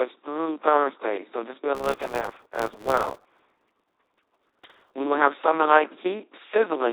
through Thursday. So just be on the lookout at as well. We will have summer-like heat sizzling